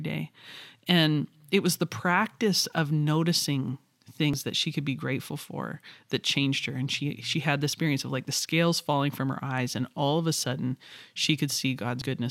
day. And it was the practice of noticing things that she could be grateful for that changed her and she she had this experience of like the scales falling from her eyes and all of a sudden she could see God's goodness